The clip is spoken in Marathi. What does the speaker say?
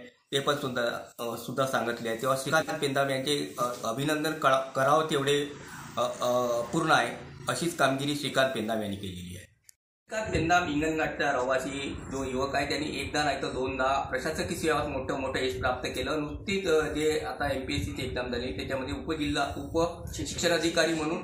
ते पण सुद्धा सुद्धा सांगितले आहे तेव्हा श्रीकांत पेंदाम यांचे अभिनंदन कळा करावं तेवढे पूर्ण आहे अशीच कामगिरी श्रीकांत पेंदाम यांनी केलेली आहे तर त्यांना हिंगणघाटचा रहिवासी जो युवक आहे त्यांनी एकदा नाही तर दोनदा प्रशासकीय सेवात मोठं मोठं यश प्राप्त केलं नुकतीच जे आता एम पी एस सीची एक्झाम झाली त्याच्यामध्ये उपजिल्हा उप अधिकारी म्हणून